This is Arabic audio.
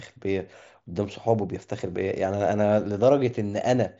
بيا قدام صحابه بيفتخر بيا يعني انا أنا لدرجة ان انا